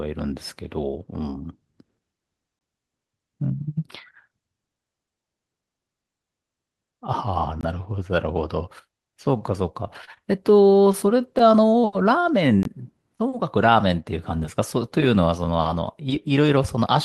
はいるんですけど、うん。ああー、なるほど、なるほど。そうか、そうか。えっと、それってあの、ラーメン、ともかくラーメンっていう感じですかそう、というのは、その、あの、い、いろいろその亜